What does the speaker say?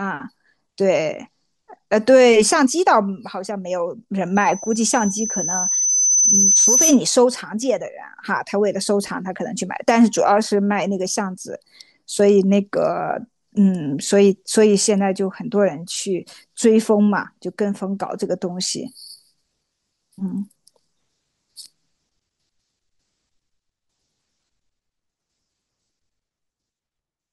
嘛。对，呃，对，相机倒好像没有人卖，估计相机可能，嗯，除非你收藏界的人哈，他为了收藏，他可能去买，但是主要是卖那个相纸，所以那个。嗯，所以所以现在就很多人去追风嘛，就跟风搞这个东西。嗯